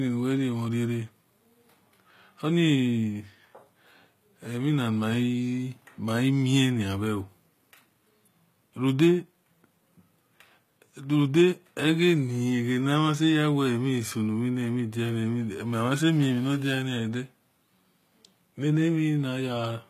uweramo race oniamiaeminieuo udaeganeunase yaweamisun veni amidina amidina masemiodani-ede nanaminaya